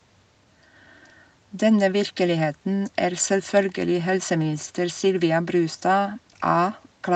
Denne virkeligheten er selvfølgelig helseminister Sylvia Brustad (A)